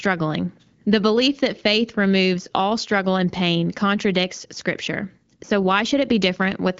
struggling. The belief that faith removes all struggle and pain contradicts Scripture. So, why should it be different with